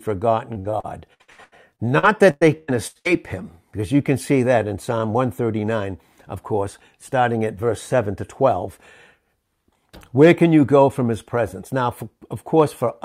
forgotten God. Not that they can escape Him, because you can see that in Psalm 139, of course, starting at verse 7 to 12. Where can you go from His presence? Now, for, of course, for